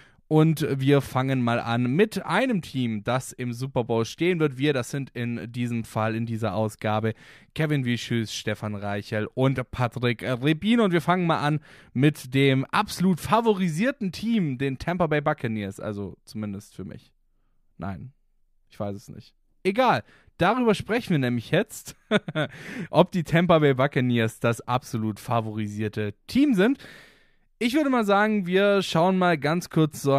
und wir fangen mal an mit einem Team, das im Super Bowl stehen wird. Wir, das sind in diesem Fall, in dieser Ausgabe, Kevin Wieschüss, Stefan Reichel und Patrick Rebin. Und wir fangen mal an mit dem absolut favorisierten Team, den Tampa Bay Buccaneers. Also zumindest für mich. Nein, ich weiß es nicht. Egal, darüber sprechen wir nämlich jetzt, ob die Tampa Bay Buccaneers das absolut favorisierte Team sind. Ich würde mal sagen, wir schauen mal ganz kurz so